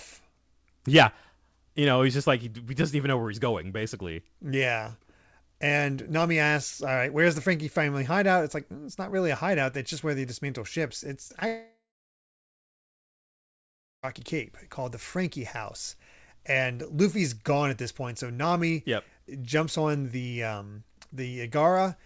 Yeah, you know he's just like he, doesn't even know where he's going, basically. Yeah. And Nami asks, "All right, where's the Franky family hideout?" It's like mm, it's not really a hideout. it's just where they dismantle ships. It's actually Cape, called the Franky House. And Luffy's gone at this point, so Nami yep. jumps on the um, the Yagara